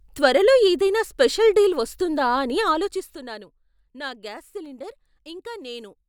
త్వరలో ఏదైనా special deal వస్తుందా అని ఆలోచిస్తున్నాను. నా గ్యాస్ సిలిండర్, ఇంకా నేను